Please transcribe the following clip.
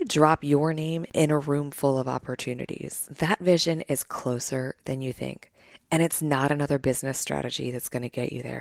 drop your name in a room full of opportunities. That vision is closer than you think, and it's not another business strategy that's going to get you there.